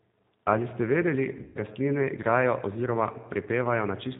Ali ste vedeli, rastline igrajo oziroma prepevajo na čisto